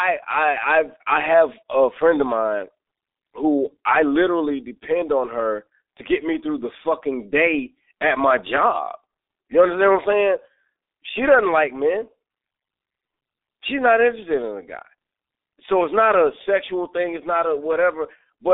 I I I've I have a friend of mine who I literally depend on her to get me through the fucking day at my job. You understand what I'm saying? She doesn't like men. She's not interested in a guy. So it's not a sexual thing, it's not a whatever,